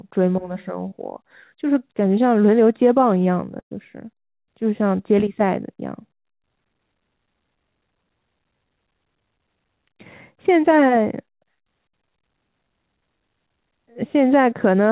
追梦的生活，就是感觉像轮流接棒一样的，就是就像接力赛的一样。现在现在可能